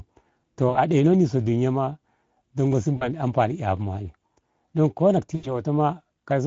toh a ɗeinok ni duniya ma dongo si man anfani ƙabu ma. e don kona ko tishe woto ma kaiso